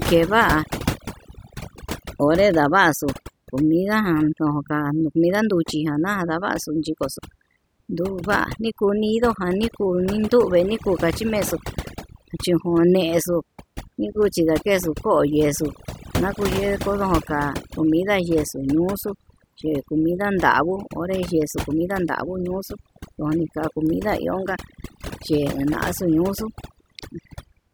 nakeva'a onré ndavaxu comida ndokan comida nruchi ján ndavaxuu yikonxon nduva'a ndiko nidoján nikounde nduve niko kachimexo nikochimexo nduchi nakexo kuu yexo'o, nakunden ke koi ka'a comida ñexuu ñuxuu yee comida nanguo onre yexo comida nanguo oñuxu onika comida nguionka ye'e inaxu ñuuxu.